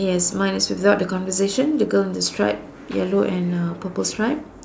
yes mine is without the conversation the girl in a stripe yellow and uh purple stripe